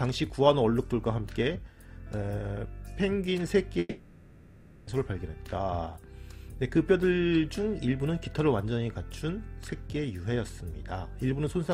당시 구하는 얼룩들과 함께 에, 펭귄 새끼의 장소를 발견했다. 네, 그 뼈들 중 일부는 깃털을 완전히 갖춘 새끼의 유해였습니다. 일부는 손상되지